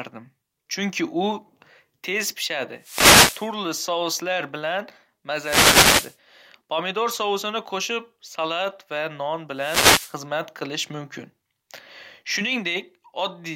chunki u tez pishadi va turli soslar bilan mazali bo'ladi. Pomidor sosini qo'shib, salat va non bilan xizmat qilish mumkin. Shuningdek, oddiy